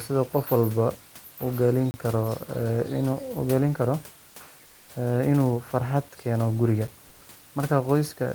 sida qof walba ugaalin karo inuu farxad keeno guriga. Markaad qoyskaaga